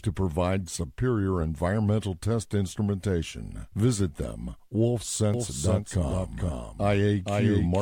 to provide superior environmental test instrumentation. Visit them, wolfsense.com. IAQ